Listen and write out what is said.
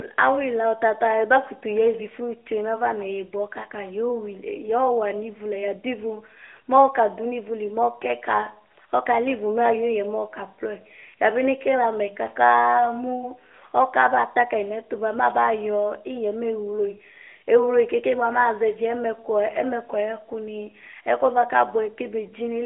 awilɛ ɔtata eba kutuyɔ ivifutsue nava neyeboɔkaka yooωi a yɔɔωa nivu la yaduivu, mɔɔkadu nivuli mɔkɛka ɔkalivu mayuɩɣɛ mɔɔ kplɔɛ. Yabene keleamɛ kakaaa mu ɔkabata kayu nɛtubha mabayɔ ɩɣɛ meɣloe. Eɣloe kekeba maʒeviɛmɛkuɛ ɛmɛkuaɛkuni. Ɔkuɛ bakabuɛ kebedzi